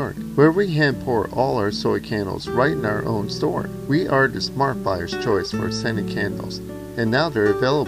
York, where we hand pour all our soy candles right in our own store. We are the smart buyer's choice for scented candles, and now they're available